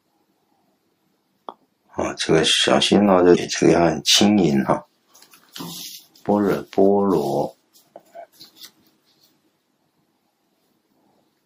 啊，这个小心啊，这这个要很轻盈哈。波若波罗，